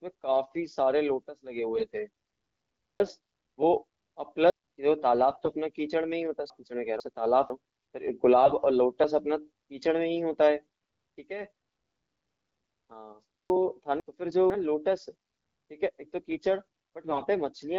उसमें काफी सारे लोटस लगे हुए थे और प्लस वो जो तालाब तो अपना कीचड़ में ही होता है तालाब कीचड़ में कह रहा हूँ फिर गुलाब और लोटस अपना कीचड़ में ही होता है ठीक है हाँ तो फिर जो था ना लोटस ठीक है एक तो कीचड़ बट वहां पे मछलियां